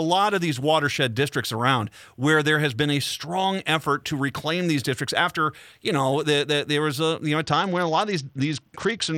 lot of these watershed districts around where there has been a strong effort to reclaim these districts after, you know, the, the, there was a, you know, a time when a lot of these, these creeks and